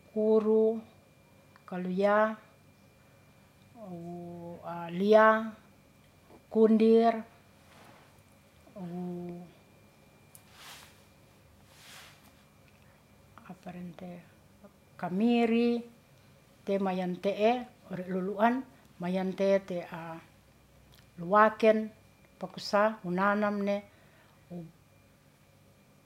kukuru. kaluyam, wu liya, kundir, wu kamiri, te mayante'e ore lulu'an mayante'e luwaken pakusa wu nanamne,